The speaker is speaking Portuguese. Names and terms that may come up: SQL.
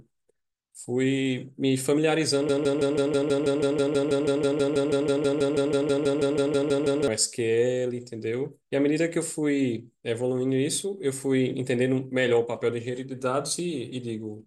Fui me familiarizando SQL, entendeu? E à medida que eu fui evoluindo isso, eu fui entendendo melhor o papel do engenheiro de dados e, e digo,